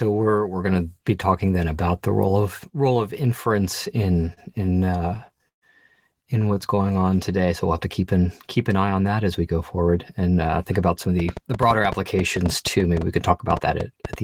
we're we're going to be talking then about the role of role of inference in in uh, in what's going on today. So we'll have to keep an keep an eye on that as we go forward and uh, think about some of the the broader applications too. Maybe we can talk about that at, at the end.